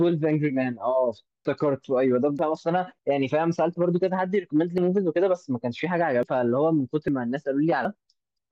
12 انجري مان اه افتكرته ايوه ده بجد فاهم اصل انا يعني فاهم سالت برضو كده حد ريكومند لي موفيز وكده بس ما كانش في حاجه عجبتني فاللي هو من كتر ما الناس قالوا لي على ده